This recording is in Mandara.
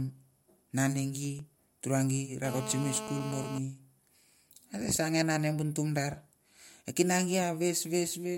nane gi, tura gi rakot simi skul morngei, ate s a nge nane bur ntu madar e kina gi a ves ves ves